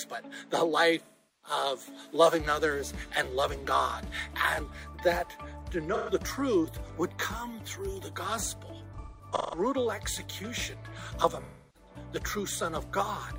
but the life of loving others and loving God. And that to know the truth would come through the gospel a brutal execution of a the true Son of God,